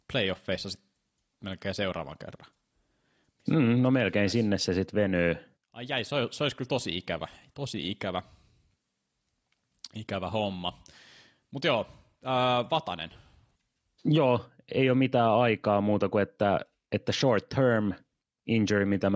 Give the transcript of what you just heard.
playoffeissa sit melkein seuraavan kerran. Mm, no melkein sinne se sitten venyy. Ai jäi, se, se olisi kyllä tosi ikävä, tosi ikävä, ikävä homma. Mutta joo, ää, Vatanen. Joo, ei ole mitään aikaa muuta kuin, että, että short term injury, mitä mä